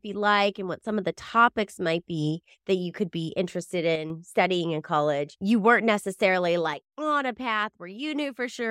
be like and what some of the topics might be that you could be interested in studying in college. You weren't necessarily like on a path where you knew for sure